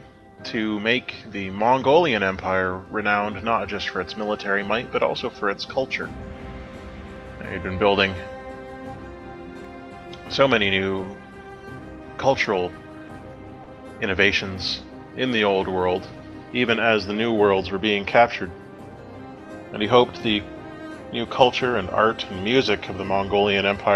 to make the Mongolian Empire renowned not just for its military might, but also for its culture. He'd been building so many new cultural innovations in the old world, even as the new worlds were being captured. And he hoped the new culture and art and music of the Mongolian Empire